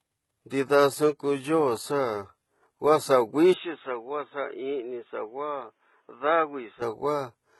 ñnda ñxu ku yoo waa dawi, ñka